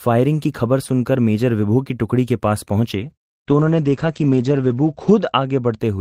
firing की खबर सुनकर मेजर विभू की टुकड़ी के पास पहुंचे तो उन्होंने देखा कि मेजर विभू खुद आगे बढ़ते